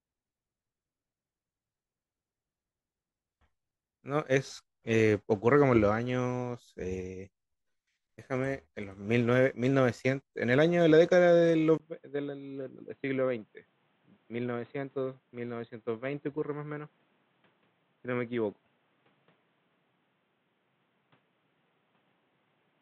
¿No? Es, eh, ocurre como en los años eh, déjame, en los 1900 en el año de la década de los, ve- del, del- del siglo XX, 1900, 1920 ocurre más o menos, si no me equivoco.